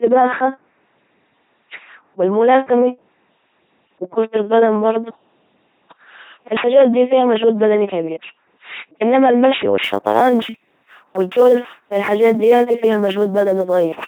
السباحه الملاكمه وكره القدم برضو الحاجات دي فيها مجهود كبير انما المشي الشطرنج الچولف الحاجات دي فيها مجهود بدن صغير